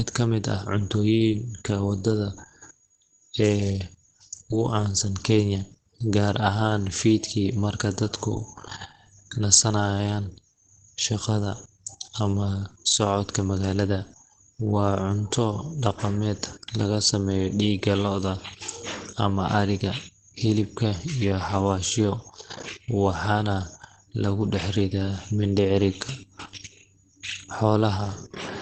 mid ka mid ah cuntooyinka waddo ee ugu caansan Kenya, gaar ahaan fiidkii marka dadku ka nasanayaan shaqada ama socodka magaalada. Waa nooc cunto dhaqameed laga sameeyo dhiigga lo’da ama ariga, hilibka, iyo xawaashyo, waxaana lagu dhex ridaa mindhicirka xoolaha